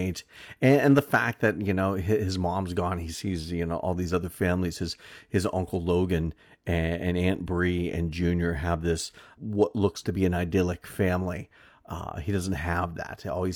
and, and the fact that you know his, his, mom's gone. He sees you know all these other families. His his uncle Logan and, and Aunt Bree and Junior have this what looks to be an idyllic family. Uh, he doesn't have that. All he's